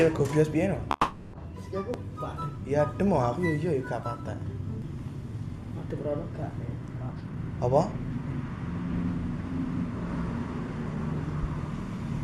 gobios piye no? Sikil ku pak. Ya adem oh, aku yo ya, yo ya, gak patah. Adem rono gak. Ah. Apa?